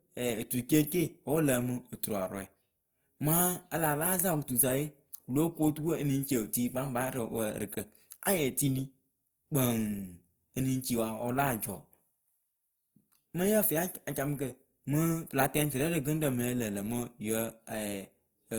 otuceecee wǝ́ wɨ lǝǝmɨ oturɔɔrɔɛ. Mɨŋ a laa láa za wɨ tusa we wɨ lóo kuŋ oyuru ǝ lɨŋ ci otui baŋba rɨ wǝ ǝrɨkǝ anyɩŋ etini kpǝǝŋ ǝ lɨŋ ci wa wɨ láa jɔ mɨŋ yǝh fɨ ya acamɨkǝ mɨŋ pɨla tɛŋ tɨrɛ rɨ gɨŋrǝ mɨŋ ǝ lǝǝ lǝmɨ yǝ